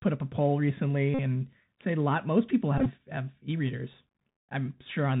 put up a poll recently and say a lot. Most people have have e-readers. I'm sure on